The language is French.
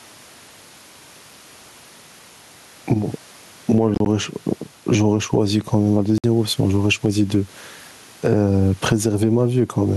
Bon, moi, j'aurais cho- j'aurais choisi quand même la deuxième option. J'aurais choisi de euh, préserver ma vue quand même.